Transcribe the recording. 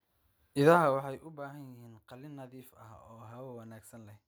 Idaha waxay u baahan yihiin qalin nadiif ah oo hawo wanaagsan leh.